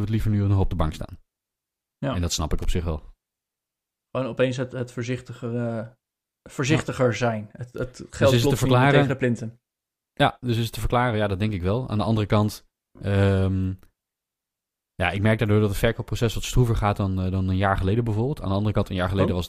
hebben we het liever nu nog op de bank staan. Ja. En dat snap ik op zich wel. Gewoon opeens het, het voorzichtige voorzichtiger zijn. Het, het dus geld dus tegen de plinten. Ja, dus is het te verklaren. Ja, dat denk ik wel. Aan de andere kant, ehm, ja, ik merk daardoor dat het verkoopproces wat stroever gaat dan, eh, dan een jaar geleden bijvoorbeeld. Aan de andere kant, een jaar geleden oh. was het